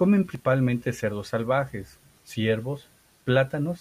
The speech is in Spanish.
Comen principalmente cerdos salvajes, ciervos, plátanos